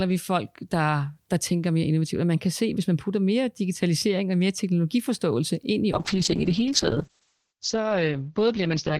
vi folk, der, der tænker mere innovativt. Og man kan se, hvis man putter mere digitalisering og mere teknologiforståelse ind i opkvalificering i det hele taget, så øh, både bliver man stærkere